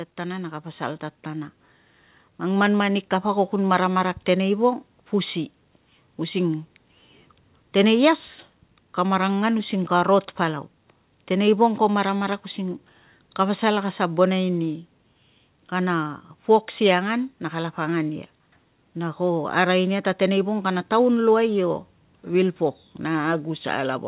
tatana na ka pasal tatana. Mang manmanik kapa kapo kun maramarak tenei vong pusi. Using tenei ias ka marangan using ka rot palau. Tenei vong ka maramarak using ka pasal a ka sabonai ani kana pok asi angan na kalapa angan ia. Na ko arai nia ta tenei vong kana taun luai ipo vil pok na agusa alava.